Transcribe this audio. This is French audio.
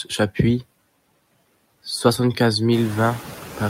Chapuis, soixante-quinze mille vingt